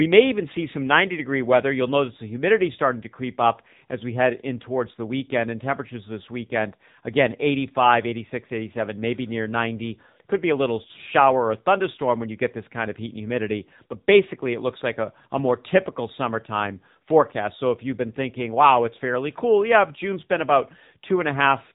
We may even see some 90 degree weather. You'll notice the humidity starting to creep up as we head in towards the weekend. And temperatures this weekend, again, 85, 86, 87, maybe near 90 could be a little shower or thunderstorm when you get this kind of heat and humidity, but basically it looks like a, a more typical summertime forecast. So if you've been thinking, wow, it's fairly cool, yeah, June's been about two and a half